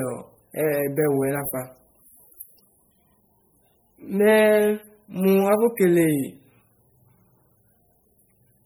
ɛbɛwɛ lɑfɑ mɛ mʋ afɔkɛlɛ